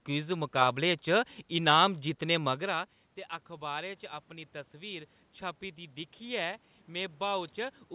quiz मकाबले च इनाम जित्तने मगरा ते अखबारै च अपनी तस्वीर छपी दी दिक्खियै में ब्हाऊ च उड्डै